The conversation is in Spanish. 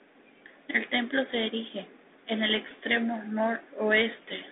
El templo se erige en el extremo noroeste